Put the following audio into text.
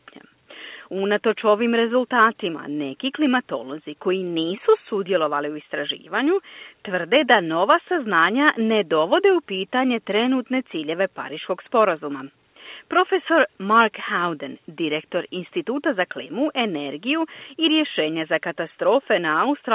Unatoč ovim rezultatima, neki klimatolozi koji nisu sudjelovali u istraživanju tvrde da nova saznanja ne dovode u pitanje trenutne ciljeve Pariškog sporazuma. Profesor Mark Howden, direktor Instituta za klimu, energiju i rješenje za katastrofe na